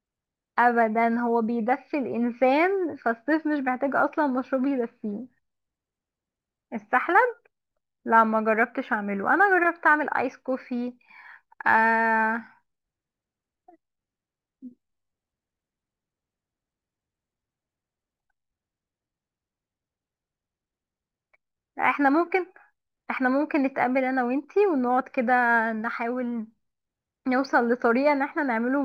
ابدا هو بيدفي الانسان فالصيف مش محتاج اصلا مشروب يدفيه السحلب لا ما جربتش اعمله انا جربت اعمل ايس كوفي آه احنا ممكن احنا ممكن نتقابل انا وانتي ونقعد كده نحاول نوصل لطريقة ان احنا نعمله